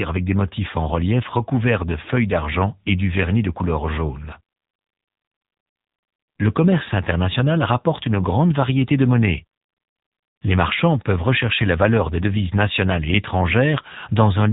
avec des motifs en relief recouverts de feuilles d'argent et du vernis de couleur jaune. Le commerce international rapporte une grande variété de monnaies, les marchands peuvent rechercher la valeur des devises nationales et étrangères dans un